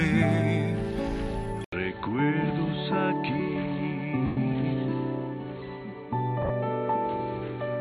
tendré recuerdos aquí.